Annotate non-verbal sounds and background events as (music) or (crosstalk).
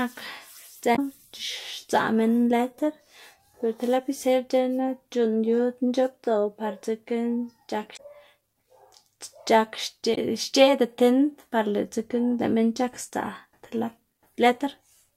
nak sdzën sdzaꞌ minn letr ber tib lapiser c̲h̲eꞌn c̲h̲uꞌnn yud nc̲h̲oꞌbdoꞌ par dzekna c̲h̲ak c̲h̲ak xc̲h̲eꞌda tind par dzekna lëꞌ minn c̲h̲ak sdzaꞌ ti letr. (noise)